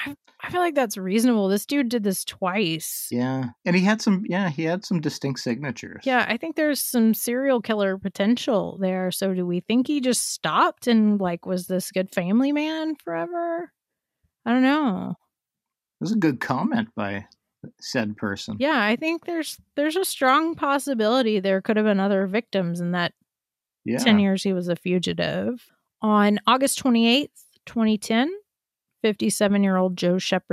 I, I feel like that's reasonable. This dude did this twice. Yeah. And he had some, yeah, he had some distinct signatures. Yeah. I think there's some serial killer potential there. So do we think he just stopped and like was this good family man forever? I don't know. That's a good comment by said person. Yeah, I think there's there's a strong possibility there could have been other victims in that yeah. 10 years he was a fugitive. On August 28th, 2010, 57 year old Joe Shepard